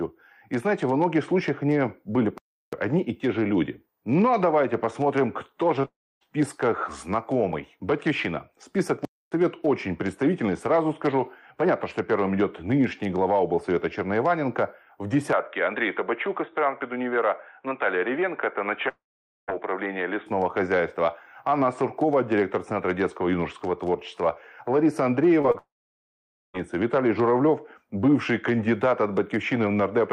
И знаете, во многих случаях они были Одни и те же люди. Ну а давайте посмотрим, кто же списках знакомый. Батьковщина. Список в облсовет очень представительный, сразу скажу. Понятно, что первым идет нынешний глава облсовета Черноиваненко, в десятке Андрей Табачук, аспирант педунивера, Наталья Ревенко, это начальник управления лесного хозяйства, Анна Суркова, директор Центра детского и юношеского творчества, Лариса Андреева, больницы, Виталий Журавлев, бывший кандидат от «Батьковщины» в нардепы